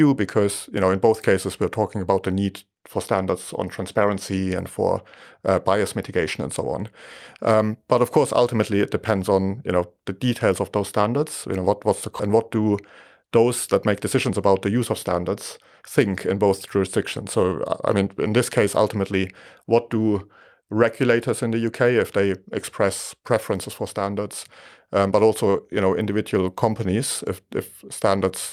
because you know in both cases we're talking about the need for standards on transparency and for uh, bias mitigation and so on. Um, but of course, ultimately it depends on you know the details of those standards. You know what what's the content and what do those that make decisions about the use of standards think in both jurisdictions. So I mean in this case, ultimately, what do regulators in the UK if they express preferences for standards? um, but also you know individual companies. If, if standards